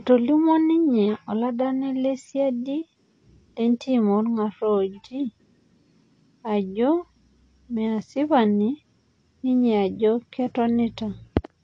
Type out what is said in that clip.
Etolimuo inye oladani lesiadi lentim orgarooji ajo measipani ninye ajo ketonita